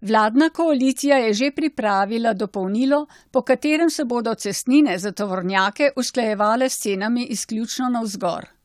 Vladna koalicija je že pripravila dopolnilo, po katerem se bodo cestnine za tovornjake usklajevale s cenami izključno navzgor.